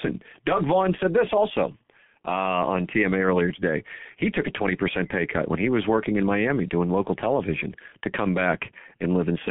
listen, Doug Vaughn said this also. Uh, on TMA earlier today, he took a 20% pay cut when he was working in Miami doing local television to come back and live in St.